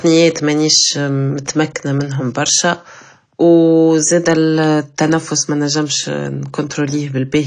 تقنيات منيش متمكنة منهم برشا و زادا التنفس منجمش نكوطروليه بلباهي